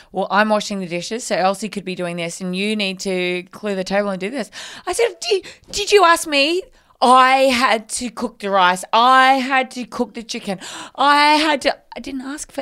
Well, I'm washing the dishes, so Elsie could be doing this, and you need to clear the table and do this. I said, did, did you ask me? I had to cook the rice. I had to cook the chicken. I had to. I didn't ask for